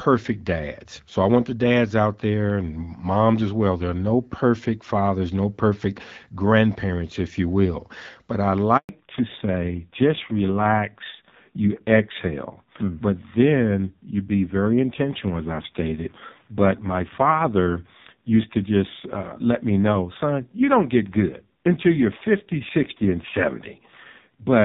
perfect dads. So I want the dads out there and moms as well. There are no perfect fathers, no perfect grandparents, if you will. But I like to say just relax you exhale. Mm. But then you be very intentional, as I stated. But my father used to just uh, let me know, son, you don't get good until you're 50, 60, and 70. But